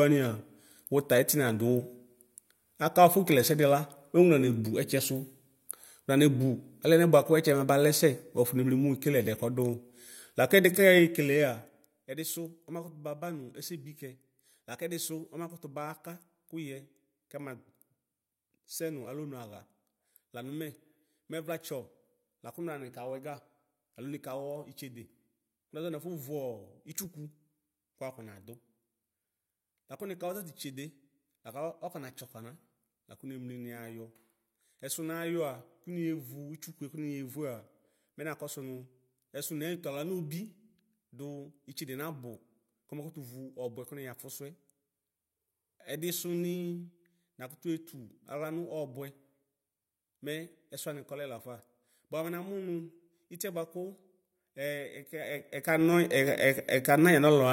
wania wʋta iti nadʋ wʋ aka wafɔ kele ɛsɛdi la mɛ wʋnanebʋ etsesʋ wʋna nebʋ alɛ ɛtsɛ mabalɛ sɛ bʋaf nemli mʋ wekele ɛdiɛ kɔdʋ wʋ lakɛdi kɛye kelea ɛdisʋ ɔmakʋtʋ babanʋ ɛsɛbi kɛ lakɛdisʋ ɔmakʋtʋ bʋaka yɛ kɛma sɛnʋ alɔnʋ axa lanʋ mɛ mʋɛvlatsɔ lakʋ nɔla nika wɛza alo nikawɔ itsede kʋnazɔ nʋ nafɔvʋɔ itsʋkʋ bʋakʋ nadʋ lakʋ nikawɔ tatitsede lakʋ ɔnakɔ natsɔ kana lakʋ nemli nʋ niyayɔ ɛsʋ nayɔa kʋnevʋ itsʋkʋe kʋ niyevʋa mɛ nakɔsʋ nʋ ɛsʋ netʋ aɣla nʋ obi dʋ itsede nabʋ kɔmakʋtʋ vʋ ɔbʋɛ mɛ ɛsɛwani kɔlɛ lafa bʋa namʋ nʋ itiɛ bʋakʋ ɛkanɔ ɛkana yanʋ